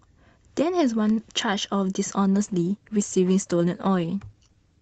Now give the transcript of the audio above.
Dang has one charge of dishonestly receiving stolen oil